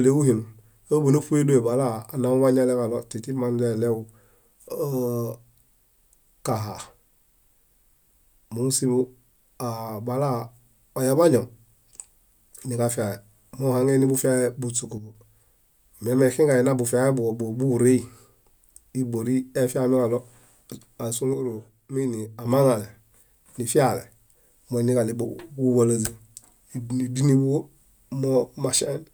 náɭeġu hinum, náɭeġu hinum, máñaḃanaṗuedoe balaanaw wañaleġaɭo tĩtiman źeɭew uáa- kahaa. Mómusimo aa- balaa oyaḃañaw, niġafiae, mohaŋeini bufiae buśukuḃo. Miame ixingahe nabufiaḃuġo bóo búġurehi. Íi bóri efiamiġaɭo ásunguru miiniamaŋale, nifiale, moiniġaɭe bóġuḃolaźe, nídiniḃuġo momaŝaen.